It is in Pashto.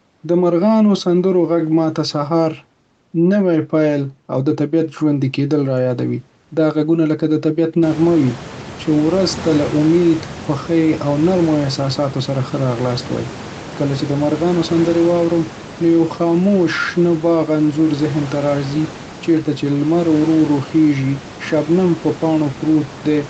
د مرغانو د سندرو غږ ما ته سهار، نوی پیل، او د طبیعت ژوندی کیدل رايادوي. دا غږونه لکه د طبیعت نغمه وي، چې ورځ ته له امید، خوښۍ، او نرمو احساساتو سره ښه راغلاست وايي. کله چې د مرغانو سندرې واورم، نو د یوه خاموش، شنه باغ انځور ذهن ته راځي، چیرته چې لمر ورو ورو خېژي، شبنم پر پاڼو پروت دی،